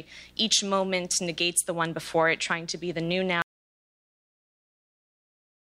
each moment negates the one before it, trying to be the new now,